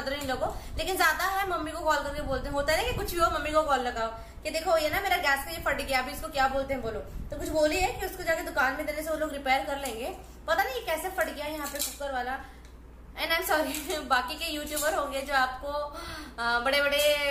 mother in लोगों लेकिन ज्यादा है मम्मी को कॉल करके बोलते हैं होता है ना कि कुछ भी हो मम्मी को कॉल लगाओ कि देखो ये ना मेरा गैस का ये फट गया अभी इसको क्या बोलते हैं बोलो तो कुछ बोली है कि उसको जाके दुकान में देने से वो लोग रिपेयर कर लेंगे पता नहीं कैसे फट गया यहाँ पे कुकर वाला एंड आई एम सॉरी बाकी के यूट्यूबर होंगे जो आपको बड़े बड़े